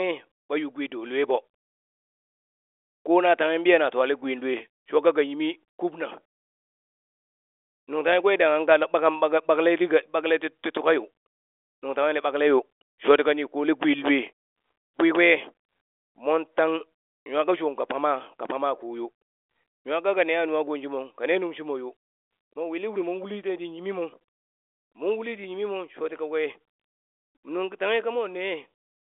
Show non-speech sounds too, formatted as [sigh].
ɓa yu gwi do lue ɓo, ko na tanghe ɓiya na twale gwinlue shokaka yimi kubna [noise] nuŋ tanghe kwe dangha ka lau ɓakan ɓaka ka ɓaka ɓakle ti g ɓakle ti tukato, nuntanghe ni ɓakleyo shotika [noise] ni kole gwin [noise] lue, [noise] gwi kwe mon tang nwaka shong ka pama ka pama [noise] koyo nwakaka neha nuhako shimo kane nuŋ shimoyo, mo wili uri mon uli teti yimimo, mon uli ti yimimo shoti kakwe nuŋ tanghe kamo ne